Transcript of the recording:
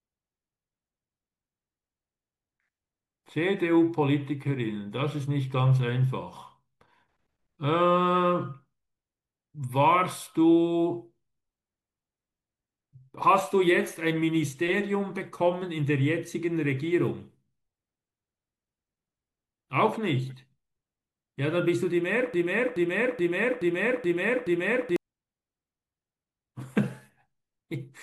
CDU-Politikerin, das ist nicht ganz einfach. Äh, warst du, hast du jetzt ein Ministerium bekommen in der jetzigen Regierung? Auch nicht. Ja, dann bist du die Merkel,